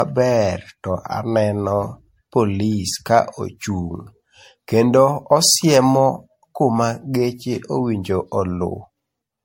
maber to aneno polis ka ochung' kendo osiemo kuma geche owinjo oluw.